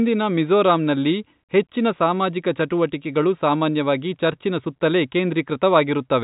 ಇಂದಿನ ಮಿಜೋ಼ರಂನಲ್ಲಿ, ಹೆಚ್ಚಿನ ಸಾಮಾಜಿಕ ಚಟುವಟಿಕೆಗಳು ಸಾಮಾನ್ಯವಾಗಿ ಚರ್ಚಿನ ಸುತ್ತಲೇ ಕೇಂದ್ರೀಕೃತವಾಗಿರುತ್ತವೆ.